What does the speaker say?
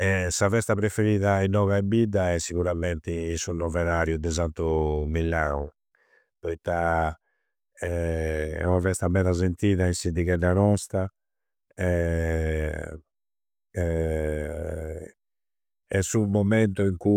sa festa preferida innoga in bidda è sigurammenti su neovnariu de Santu Millau, poitta è ua festa meda sentida in sa iddighedda nosta e su mommentu in